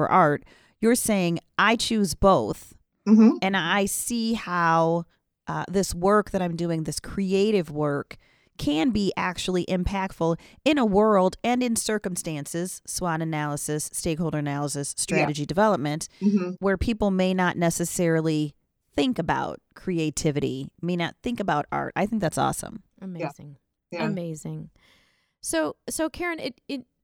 art. You're saying I choose both mm-hmm. and I see how uh, this work that I'm doing, this creative work, can be actually impactful in a world and in circumstances, SWOT analysis, stakeholder analysis, strategy yeah. development, mm-hmm. where people may not necessarily think about creativity, may not think about art. I think that's awesome. Amazing. Yeah. Yeah. Amazing. So so Karen, it it